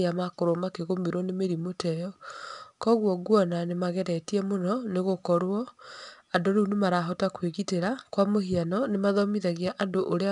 makorwo makĩgũmĩrwo nĩ mĩrimũ ta ĩyo. Kũguo nguona nĩ mageretie mũno, nĩ gũkorwo, andũ rĩu nĩ marahota kwĩgitĩra. Kwa mũhiano, nĩ mathomithagia andũ